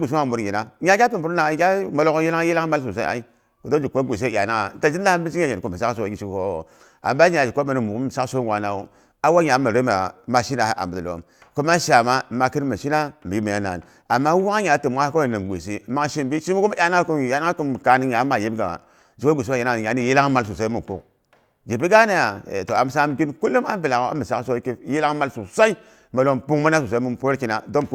gwisi ngwami wur gina? Gyakin murna malook yilang yilangmal sosai ai dongi kwa gwisiye iyanangha, ama bangia mi saksoi gwanawu, auwa nga mi rimewa, mashina a bidelom, kwama shama ma kin min shina mi yipminam amma wang nya kawai timungha ni gwisi mang shimbi. Shimbi kuma mi iyana kinki nya ma yibgawa zo gwihi wa nya yilang mal sosai mimikuk, ghipi ganeya? Toh am sam gin kullum ambi laak'ghu ami sak soi mi yilangmal sosai, malom pungmina sosai min pwolkina dong mi kuk